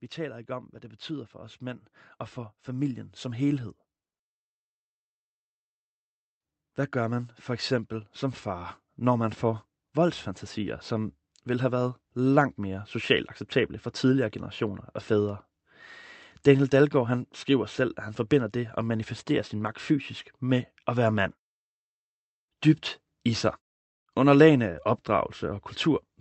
Vi taler ikke om, hvad det betyder for os mænd og for familien som helhed. Hvad gør man for eksempel som far, når man får voldsfantasier, som vil have været langt mere socialt acceptable for tidligere generationer af fædre Daniel Dalgaard han skriver selv, at han forbinder det og manifesterer sin magt fysisk med at være mand. Dybt i sig. Under lagene af opdragelse og kultur,